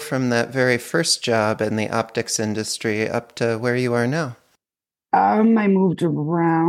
from that very first job in the optics industry up to where you are now? Um, I moved around